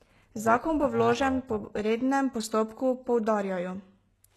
Zakon bo vložen po rednem postopku, poudarjajo.